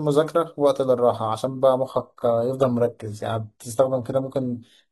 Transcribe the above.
المذاكره ووقت للراحه عشان بقى مخك آه، يفضل مركز يعني بتستخدم كده ممكن